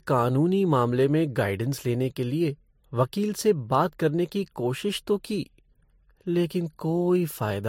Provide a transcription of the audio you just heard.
कानूनी मामले में गाइडेंस लेने के लिए वकील से बात करने की कोशिश तो की, लेकिन कोई फ़ायदा